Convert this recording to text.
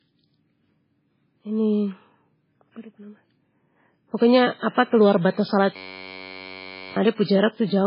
pokoknya keluar batas salatiga ah de pu jarak tu jauh